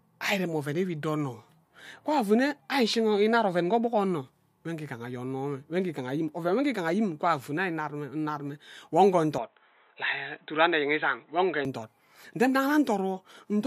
ari ran oven enwe idono kwa afune ari ishiga inad oven ke obok onno nwe nke igaha aye onno enw nwe nke igaha ayim oven nha ije igaha ayim nkwa nfu nne nnad ewe wo nje ndat lie duduk anno enyeng izan wo eje ndat nden nna ahana ndo wo ndo